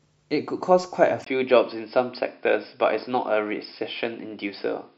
it could cost quite a few jobs in some sectors but it's not a recession inducer